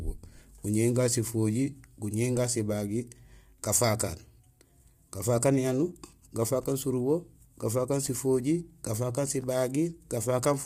guñéén gaat sifojiir, guñéén gaat sibagiir, gafakaan, gafakaan niyanuur, gafakaan surubo, gafakaan sifojiir, gafakaan sibagiir, gafakaan